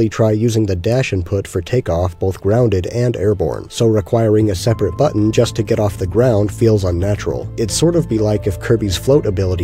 try using the dash input for takeoff both grounded and airborne, so requiring a separate button just to get off the ground feels unnatural. It'd sort of be like if Kirby's float ability